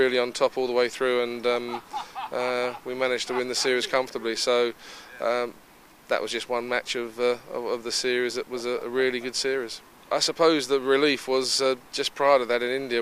really on top all the way through and um, uh, we managed to win the series comfortably. So um, that was just one match of, uh, of the series that was a, a, really good series. I suppose the relief was uh, just prior to that in India